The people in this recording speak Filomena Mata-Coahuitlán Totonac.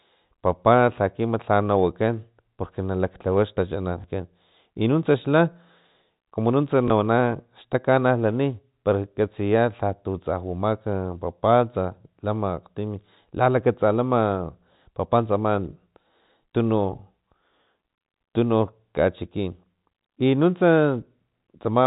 papa laki lhanawakan porque nalaklhawa xtachanalatkan i nuntsa xa como nuntsa nawana xtakanalani para katsiya lhatsa wamak papa tsa lama akgtim lalakatsalama papa tsama tununk tununk kachikin i nuntsa tsama